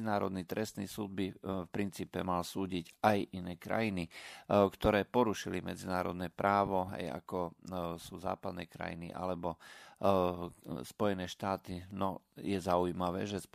Medzinárodný trestný súd by e, v princípe mal súdiť aj iné krajiny, e, ktoré porušili medzinárodné právo, aj ako e, sú západné krajiny alebo Spojené štáty. No je zaujímavé, že